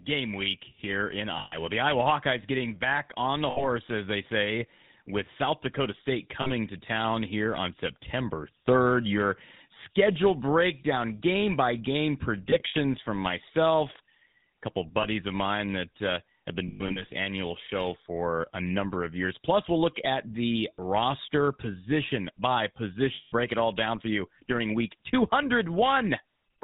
game week here in Iowa. The Iowa Hawkeyes getting back on the horse, as they say, with South Dakota State coming to town here on September 3rd. Your schedule breakdown, game by game predictions from myself, a couple buddies of mine that uh, have been doing this annual show for a number of years. Plus, we'll look at the roster position by position, break it all down for you during week 201